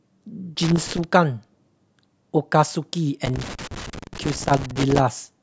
Jingisukan Ochazuke and Quesadillas